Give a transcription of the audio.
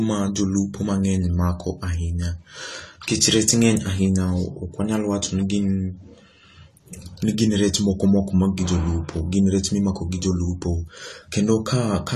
ma jolupo mangény mako ahinya. Nikech rech ngény ahinya ok wanyal wacho ni gin, ni gin rech moko ma okmak gi jolupo. Gin rech ma imako gi jolupo. Kendo ka ka